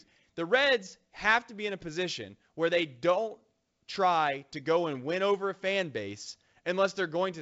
The Reds have to be in a position where they don't try to go and win over a fan base unless they're going to